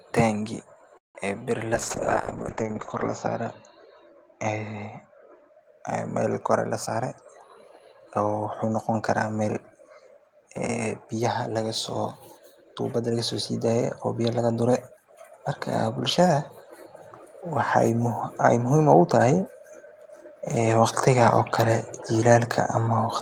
tangi kor lasaare, meel kore lasaare, wuxuu noqon karaa meel biya laga dure, bulshada waxaay muhiim oogu tahay waqtiga jilaalka